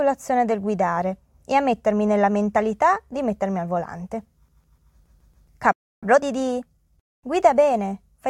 sull'azione del guidare e a mettermi nella mentalità di mettermi al volante. Cabro Didi! Guida bene, fai